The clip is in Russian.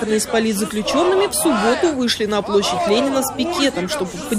с политзаключенными в субботу вышли на площадь Ленина с пикетом, чтобы